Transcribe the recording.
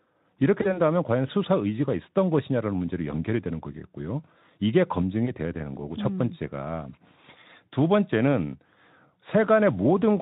이렇게 된다면 과연 수사 의지가 있었던 것이냐라는 문제로 연결이 되는 거겠고요. 이게 검증이 돼야 되는 거고 첫 음. 번째가 두 번째는 세간의 모든